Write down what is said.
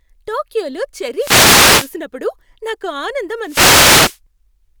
టోక్యోలో cherry పువ్వులను చూసినప్పుడు నాకు ఆనందం అనిపిస్తుంది.